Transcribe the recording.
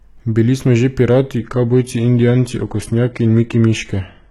Bili smo že pirati, kavbojci, indijanci, okostnjaki in Miki miške.